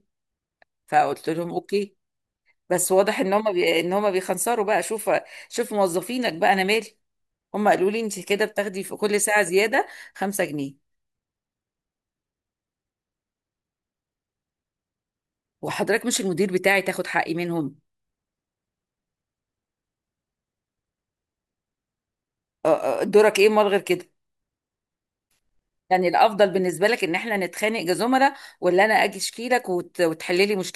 فقلت لهم اوكي بس واضح ان هم بي... ان هم بيخنصروا بقى شوف شوف موظفينك بقى انا مالي هم قالوا لي انت كده بتاخدي في كل ساعه زياده 5 جنيه وحضرتك مش المدير بتاعي تاخد حقي منهم أ- أ- دورك ايه امال غير كده يعني الافضل بالنسبه لك ان احنا نتخانق كزملاء ولا انا اجي اشكي لك وت... وتحلي لي